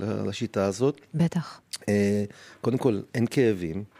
לשיטה הזאת. בטח. אה, קודם כל, אין כאבים.